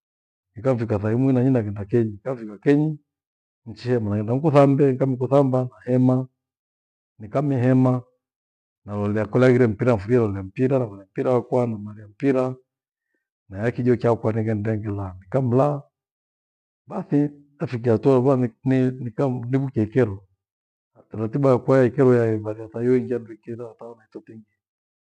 ikafika tha imwi na inaghenda kenyi. nkafika kenyi nchihema naghenda nikuthambe, nikamikuthamba nahema, nikamihema nalolea kole haghire mpira, nifurie lolea mpira, naghorea mpira nalolea mpira wakwa namalia mpira naya kijo chakwa nighende ghelaa. Nikamlaa bathi ndefikia hataua lukua ni- ni- nika- bu nibu kei kero ratiba ya kwaya ikewea ibada thaiyiengia mrike nao utaona tutinge.